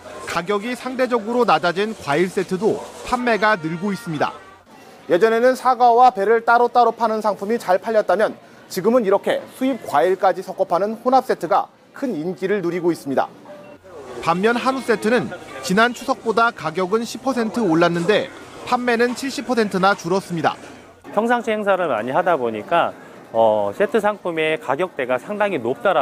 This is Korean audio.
가격이 상대적으로 낮아진 과일 세트도 판매가 늘고 있습니다. 예전에는 사과와 배를 따로따로 파는 상품이 잘 팔렸다면 지금은 이렇게 수입 과일까지 섞어 파는 혼합 세트가 큰 인기를 누리고 있습니다. 반면 한우 세트는 지난 추석보다 가격은 10% 올랐는데 판매는 70%나 줄었습니다. 평상시 행사를 많이 하다 보니까 어, 세트 상품의 가격대가 상당히 높다라고